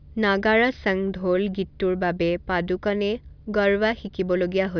নাগাড়া সংগ ঢোল' গীতটোৰ বাবে পাডুকনে গৰবা শিকিব লগা